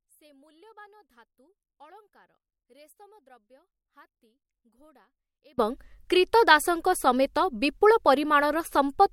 ସେ ମୂଲ୍ୟବାନ ଧାତୁ, ଅଳଙ୍କାର, ରେଶମ ଦ୍ରବ୍ୟ, ହାତୀ, ଘୋଡ଼ା ଏବଂ କ୍ରୀତଦାସଙ୍କ ସମେତ ବିପୁଳ ପରିମାଣର ସମ୍ପତ୍ତି